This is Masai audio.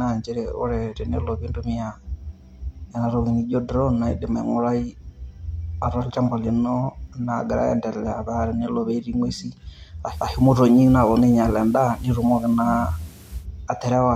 na njere tenelo pintumia enatoki nijo drone, naidim aing'urai atua olchamba lino nagira aiendelea, pa tenelo petii ng'uesin, ashu motonyik naponu ainyal endaa, nitumoki naa aterewa